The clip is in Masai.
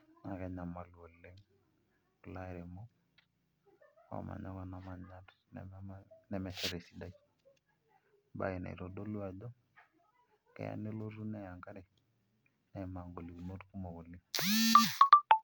naa kenyamalu oleng' kulo airemok oomanya kuna manyat nemesheta esidai embaye naitodolu ajo keya nelotu neya enkare neimaa ngolikinot kumok oleng'.